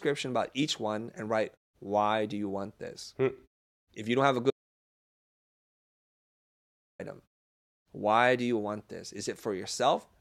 description about each one and write, why do you want this? Hmm. If you don't have a good item. Why do you want this? Is it for yourself?